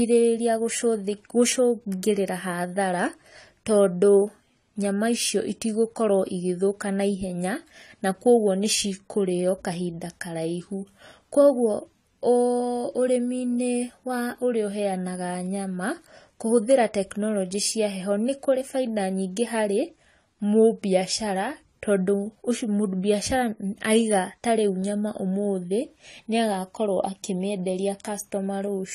kũgirĩrĩa gũcũngĩrĩra hathara, tondũ nyama icio itigũkorwo igĩthũka naihenya na kogwo nĩcikũrĩo kahinda karaihu. Kogwo ũrĩmi-inĩ wa ũrĩa ũheanaga nyama kũhũthĩra tekinoronjĩ cia heho nĩ kũrĩ bainda nyingĩ harĩ mũmbiacara, tondũ ucio, mũmbiacara aiga ta rĩũ nyama ũmũthĩ nĩagakorwo akĩmĩenderia customer rũciũ